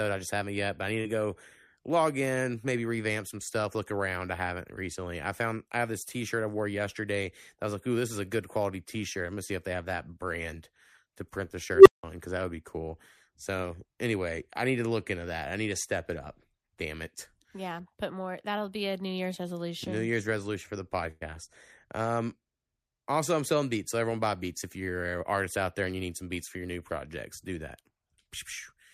I just haven't yet, but I need to go log in, maybe revamp some stuff, look around. I haven't recently. I found I have this T-shirt I wore yesterday. I was like, "Ooh, this is a good quality T-shirt." I'm gonna see if they have that brand to print the shirts on because that would be cool. So anyway, I need to look into that. I need to step it up. Damn it. Yeah, put more. That'll be a New Year's resolution. New Year's resolution for the podcast. Um, also, I'm selling beats, so everyone buy beats. If you're an artist out there and you need some beats for your new projects, do that.